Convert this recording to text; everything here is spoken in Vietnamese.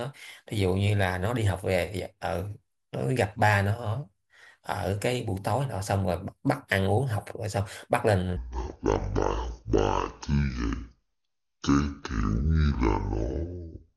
nó ví dụ như là nó đi học về thì ở nó gặp ba nó ở cái buổi tối nọ xong rồi bắt, bắt ăn uống học rồi xong bắt lên làm bài học bài cứ vậy cái kiểu như là nó